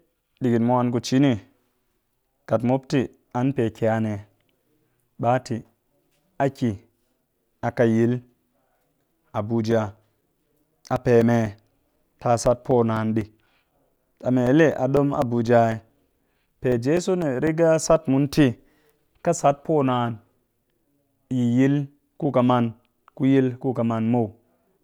digin mwan ku cini kat mop te aki a ne? Ɓa te a ki a yil abuja, a peme? Ti a sat poo naan ɗii, a melee a ɗom abuja eh? Pe jeso ni riga sat mun te "ka sat po naan yi yil ku ƙɨ man ku ku ƙɨ man muw.